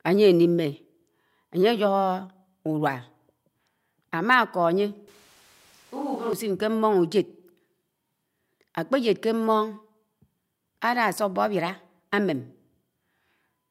ánye énime ánye ábho̱ ũrua ãma ãko̱ ãnye, ũwu̱ úben úsin k̄e m̃mon ũjeḏ. Ákpejéd ké m̃mon, ãlaso̱bo̱ áwilã ámem